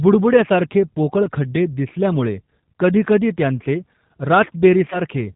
बुडबुड्यासारखे पोकळ खड्डे दिसल्यामुळे कधीकधी त्यांचे 'रास्पबेरीसारखे'